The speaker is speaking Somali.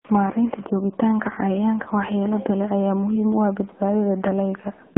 Maareynta joogitaanka cayayaanka waxyeelada leh ayaa muhiim u ah badbaadada dalagga.